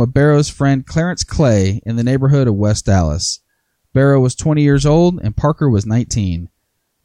of Barrow's friend Clarence Clay in the neighborhood of West Dallas. Barrow was 20 years old and Parker was 19.